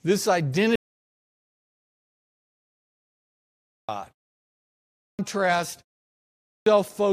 This identity God, contrast self